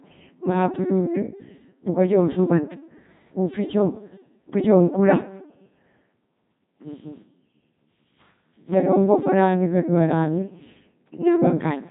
má pëlund bukajá usumbanţ. Uficoŋ bëjá unkulan uhu njá doon bofarani kaduwarani ná bankañ